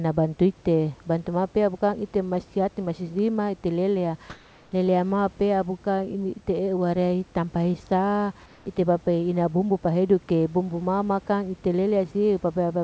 nabantuite, bantu ma pea bukang ite masiatu, mai sisdima, ite leleiya, lelea ma pea bukang ini ite e'eurai hitampahisa ite bapa ina bumbu paheduke bumbu mamam kang ite lelea siu papea